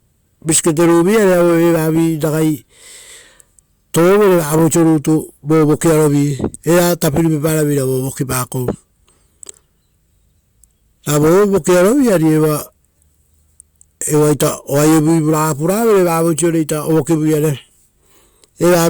visikete ruvi-iare uvare eva ragai tovovere vavoisivio vokiarovi. Eva tapi ruipaparaveira vo vokipakou. Ravoita vokiarovi ari o aiovivuraga puravere vavoisiore ovokivuragaiare. Evavi